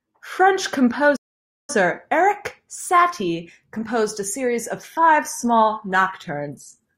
French composer Erik Satie composed a series of five small nocturnes.